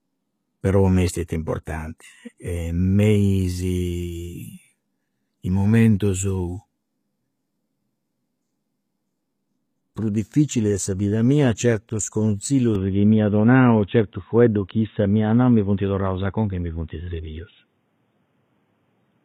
Però m'est stetia importanti e me is momentus prus difficili de sa vida mia certus consillus chi m'iat donau certu fueddus chi issa m'at nau mi funt torraus a conca e mi funt srebius.